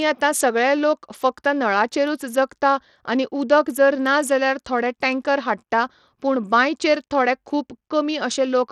आतां सगळें लोक फक्त नळाचेरूच जगता आनी उदक जर ना जाल्यार थोडे टँकर हाडटा, पूण बांयचेर थोडे खूब कमी अशे लोक